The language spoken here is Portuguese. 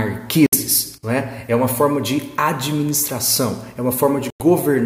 marqueses. Né? É uma forma de administração, é uma forma de governar